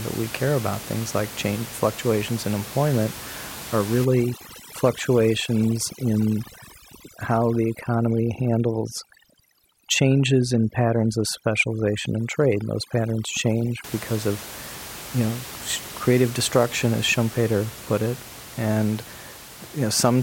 that we care about. Things like change fluctuations in employment are really fluctuations in how the economy handles changes in patterns of specialization and trade. And those patterns change because of, you know, creative destruction, as Schumpeter put it. And, you know,